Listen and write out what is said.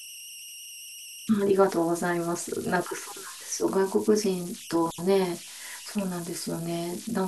ありがとうございます。なんかそうなんですよ。外国人とね、そうなんですよね。なん